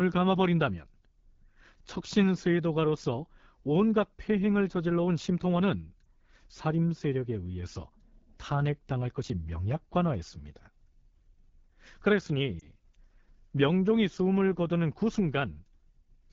감아버린다면 척신세도가로서 온갖 폐행을 저질러온 심통원은 살림 세력에 의해서 탄핵당할 것이 명약관화했습니다. 그랬으니 명종이 숨을 거두는 그 순간